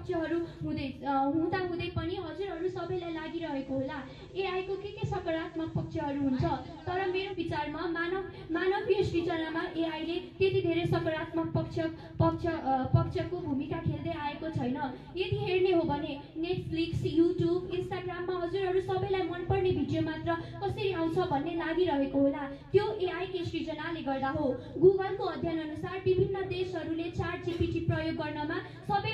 पक्षहरू हुँदै हुँदाहुँदै पनि हजुरहरू सबैलाई लागिरहेको होला एआईको के के सकारात्मक पक्षहरू हुन्छ तर मेरो विचारमा मानव मानवीय सृजनामा एआईले त्यति धेरै सकारात्मक पक्ष पक्ष पक्षको भूमिका खेल्दै आएको छैन यदि हेर्ने हो भने नेटफ्लिक्स युट्युब इन्स्टाग्राममा हजुरहरू सबैलाई मनपर्ने भिडियो मात्र कसरी आउँछ भन्ने लागिरहेको होला त्यो एआई एआईकै सृजनाले गर्दा हो गुगलको अध्ययन अनुसार विभिन्न देशहरूले चार जिपिटी प्रयोग गर्नमा